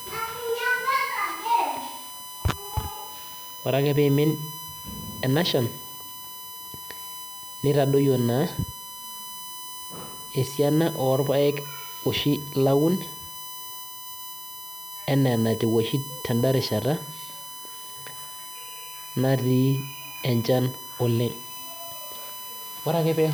ake pimin enashan nitadoyo esiana orpaek oshi laun ana enetiu tenarishata natii enchan oleng ore ake